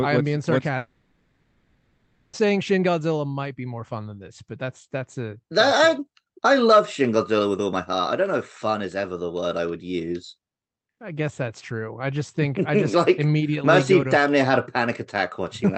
I'm being sarcastic. saying Shin Godzilla might be more fun than this, but that's that's a. that, I, I love Shin Godzilla with all my heart. I don't know if fun is ever the word I would use. I guess that's true. I just think I just like, immediately. Mercy to... damn near had a panic attack watching